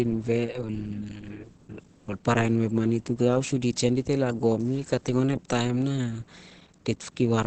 parai num ep pitkalang sur dit sen dit el agomi ap ol